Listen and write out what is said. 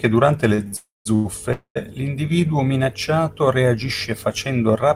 che durante le zuffe l'individuo minacciato reagisce facendo